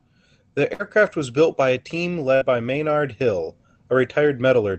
The aircraft was built by a team led by Maynard Hill, a retired metallurgist.